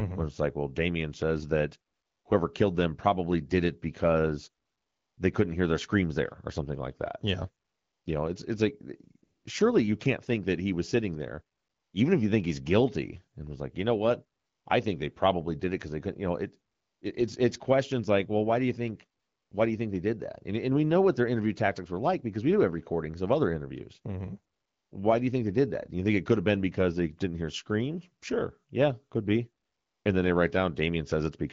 mm-hmm. where it's like, well, Damien says that whoever killed them probably did it because they couldn't hear their screams there or something like that. Yeah. You know, it's it's like surely you can't think that he was sitting there, even if you think he's guilty and was like, you know what, I think they probably did it because they couldn't. You know, it, it, it's it's questions like, well, why do you think why do you think they did that? And, and we know what their interview tactics were like because we do have recordings of other interviews. Mm-hmm. Why do you think they did that? Do you think it could have been because they didn't hear screams? Sure. Yeah, could be. And then they write down Damien says it's